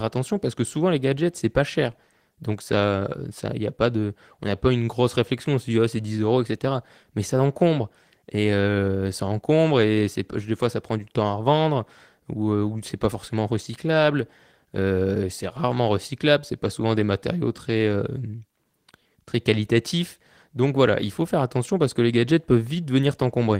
attention parce que souvent les gadgets, c'est pas cher. Donc ça, ça y a pas de, on n'a pas une grosse réflexion, on se dit oh, c'est 10 euros, etc. Mais ça encombre. Et euh, ça encombre et des fois ça prend du temps à revendre ou, euh, ou c'est pas forcément recyclable. Euh, c'est rarement recyclable, c'est pas souvent des matériaux très, très qualitatifs. Donc voilà, il faut faire attention parce que les gadgets peuvent vite venir t'encombrer.